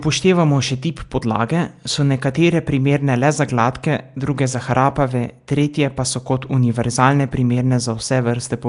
upoštevamo še tip podlage, so nekatere primerne le za gladke, druge za hrapave, tretje pa so kot univerzalne primerne za vse vrste